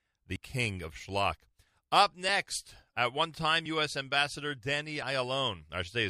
the king of schlock. Up next, at one time, U.S. Ambassador Danny Ayalon, I should say